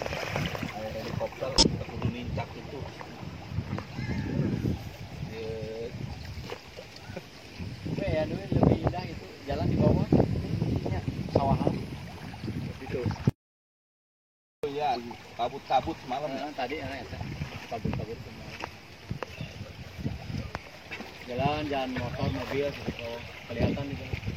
persawahan itu di iya kabut-kabut semalam ya. Eh, tadi ya kabut-kabut ya, ya. semalam jalan jalan motor mobil gitu kelihatan gitu